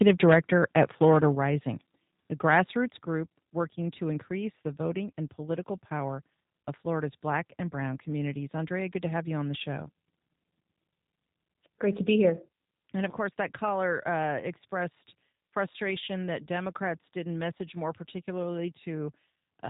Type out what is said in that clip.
director at Florida Rising, a grassroots group working to increase the voting and political power of Florida's black and brown communities. Andrea, good to have you on the show. Great to be here. And of course, that caller uh, expressed frustration that Democrats didn't message more particularly to uh,